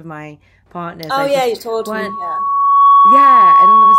my partners. Oh yeah, you told me. Yeah. Yeah, and all of a